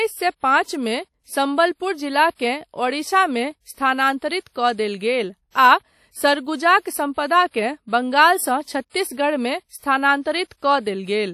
सए पाँच मे, सम्बलपुर जिलाकेँ ओडिशामे स्थानान्तरित कऽ देल गेल आ सरगुजाक सम्पदाकेँ बंगाल सऽ छत्तीसगढ़मे स्थानान्तरित कऽ देल गेल।